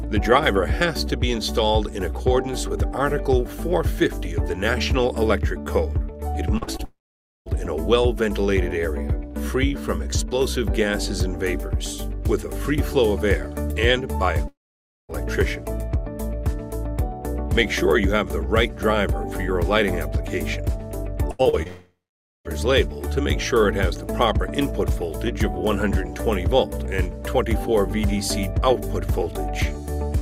The driver has to be installed in accordance with Article 450 of the National Electric Code. It must in a well-ventilated area, free from explosive gases and vapors, with a free flow of air, and by a electrician. Make sure you have the right driver for your lighting application. Always driver's label to make sure it has the proper input voltage of 120 volt and 24 VDC output voltage.